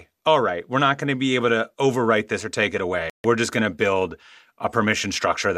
all right, we're not going to be able to overwrite this or take it away. We're just going to build a permission structure